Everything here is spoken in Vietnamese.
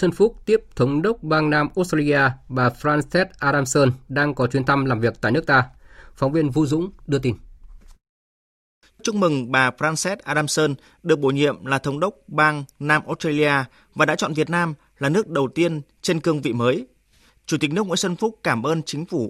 Xuân Phúc tiếp Thống đốc bang Nam Australia bà Frances Adamson đang có chuyến thăm làm việc tại nước ta. Phóng viên Vũ Dũng đưa tin. Chúc mừng bà Frances Adamson được bổ nhiệm là Thống đốc bang Nam Australia và đã chọn Việt Nam là nước đầu tiên trên cương vị mới. Chủ tịch nước Nguyễn Xuân Phúc cảm ơn chính phủ